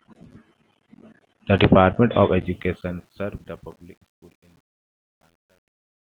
The Department of Education serves the public schools in Santa Rita.